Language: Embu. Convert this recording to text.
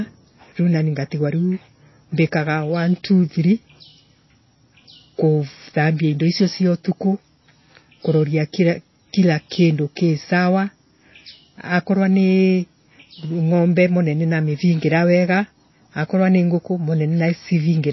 nanie ngatigwa ngekaga one, two, three kuthambia into icio utuku kuroria kila kitu ki sawa akoroa ni ngombe mune ninavingira wega akoroa ni nguku ninasivingira